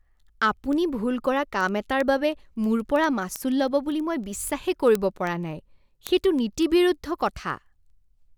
আপুনি ভুল কৰা কাম এটাৰ বাবে মোৰ পৰা মাচুল ল'ব বুলি মই বিশ্বাসেই কৰিব পৰা নাই। সেইটো নীতিবিৰুদ্ধ কথা।